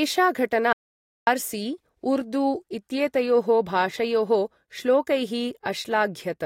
एषा घटना फ़ार्सी, उर्दू इत्येतयोः भाषयोः श्लोकैः अश्लाघ्यत।